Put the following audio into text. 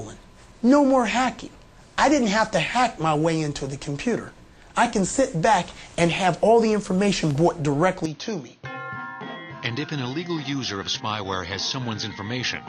No more hacking. I didn't have to hack my way into the computer. I can sit back and have all the information brought directly to me. And if an illegal user of spyware has someone's information,